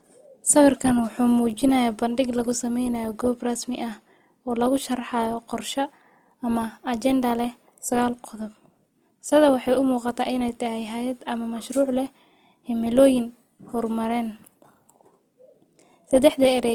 Sawirkan wuxuu mujinaya bandig lagusameynayo mel casri ah oo lagusharaxayo , qorsha ama agenda leh sagal qodob. Sida waxay umuqatah in ay tahay hayad ama mashruc leh himiloyin hormaren , sedaxda erey